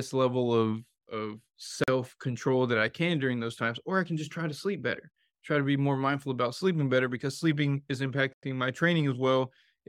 level of of self control that I can during those times, or I can just try to sleep better, try to be more mindful about sleeping better because sleeping is impacting my training as well.